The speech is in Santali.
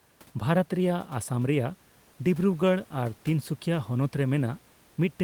ᱵᱷᱟᱨᱚᱛ ᱨᱮᱭᱟᱜ ᱚᱥᱚᱢ ᱨᱮᱭᱟᱜ ᱰᱤᱵᱨᱩᱜᱚᱲ ᱟᱨ ᱛᱤᱱᱥᱩᱠᱤᱭᱟ ᱦᱚᱱᱚᱛ ᱨᱮ ᱢᱮᱱᱟᱜ ᱢᱤᱫᱴᱮᱱ